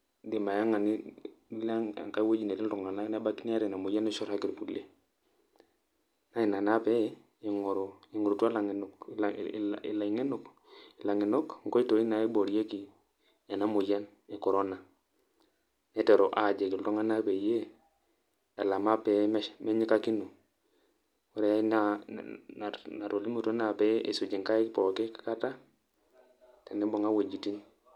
idim ayeng'a nilo enkae woi netii iltung'anak, nebaki niata ina moyian nishurtaki irkulie. Na ina naa pee, ing'oru, ing'orutua ilaing'enok, ilang'enok, inkoitoii naiboorieki ena moyian e corona. Niteru ajoki iltung'anak peyie, elama pemenyikakino. Ore ai natolimutuo naa, pisuji nkaik pooki kata, tenibung'a wuejiting.